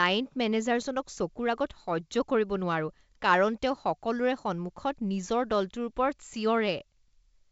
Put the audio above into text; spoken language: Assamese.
ক্লায়েন্ট মেনেজাৰজনক চকুৰ আগত সহ্য কৰিব নোৱাৰো কাৰণ তেওঁ সকলোৰে সন্মুখত নিজৰ দলটোৰ ওপৰত চিঞৰে